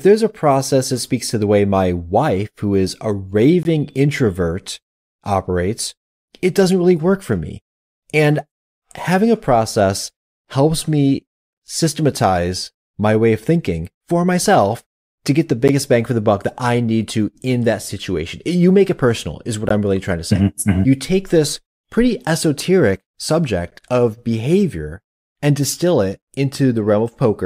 there's a process that speaks to the way my wife, who is a raving introvert, operates, it doesn't really work for me. And having a process helps me systematize my way of thinking for myself to get the biggest bang for the buck that I need to in that situation. You make it personal, is what I'm really trying to say. Mm-hmm, mm-hmm. You take this pretty esoteric subject of behavior and distill it into the realm of poker